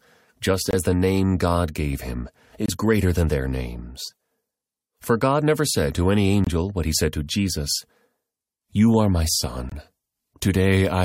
just as the name God gave him is greater than their names. For God never said to any angel what he said to Jesus, you are my son. Today I